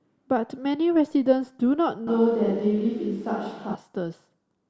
but many residents do not know that they live in such clusters